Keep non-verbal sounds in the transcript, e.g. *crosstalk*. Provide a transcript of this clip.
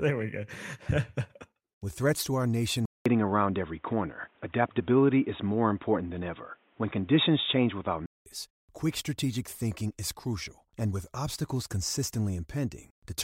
there we go. *laughs* with threats to our nation waiting around every corner, adaptability is more important than ever. When conditions change without notice, quick strategic thinking is crucial, and with obstacles consistently impending,